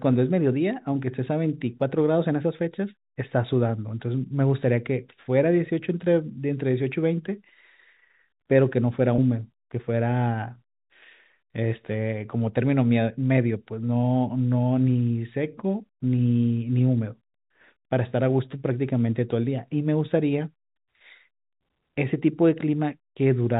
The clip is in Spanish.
cuando es mediodía, aunque estés a 24 grados en esas fechas, estás sudando. Entonces, me gustaría que fuera 18 entre, de entre dieciocho y veinte pero que no fuera húmedo, que fuera este como término mie- medio, pues no no ni seco ni ni húmedo, para estar a gusto prácticamente todo el día. Y me gustaría ese tipo de clima que durara